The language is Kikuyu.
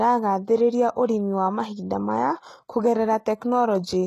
ĩragathĩrĩria ũrĩmi wa mahinda maya kũgerera tekinolonjĩ.